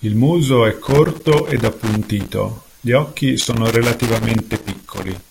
Il muso è corto ed appuntito, gli occhi sono relativamente piccoli.